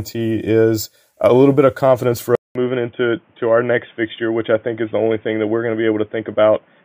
guarantee is a little bit of confidence for us moving into to our next fixture, which I think is the only thing that we're going to be able to think about